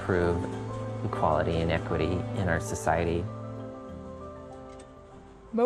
improve equality and equity in our society.